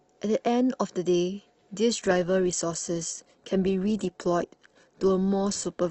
at the end of the day these driver resources can be redeployed to a more